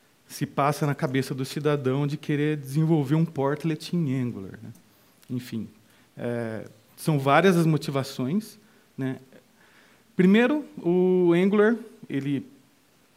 se passa na cabeça do cidadão de querer desenvolver um portlet em Angular, né? Enfim, é, são várias as motivações, né? Primeiro, o Angular ele